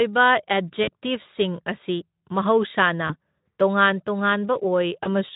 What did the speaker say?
ꯑꯣꯏꯕ ꯑꯦꯗꯖꯦꯛꯇꯤꯚꯁꯤꯡ ꯑꯁꯤ ꯃꯍꯧꯁꯥꯅ ꯇꯣꯉꯥꯟ ꯇꯣꯉꯥꯟꯕ ꯑꯣꯏ ꯑꯃꯁꯨꯡ